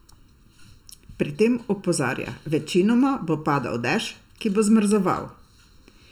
Pri tem opozarja: "Večinoma bo padal dež, ki bo zmrzoval.